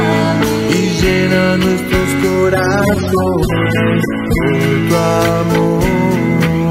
y llena nuestros corazones por tu amor.